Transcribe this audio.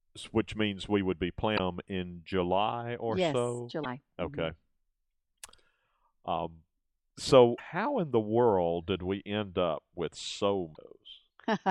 which means we would be planting them in July or yes, so. July. Okay. Mm-hmm. Um, so how in the world did we end up with so tomatoes?